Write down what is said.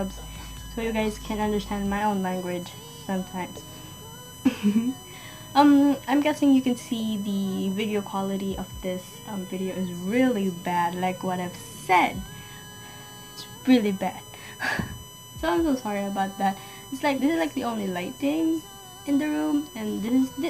subs so you guys can understand my own language sometimes. Um, I'm guessing you can see the video quality of this um, video is really bad, like what I've said. It's really bad. so I'm so sorry about that. It's like, this is like the only lighting in the room, and this is, the,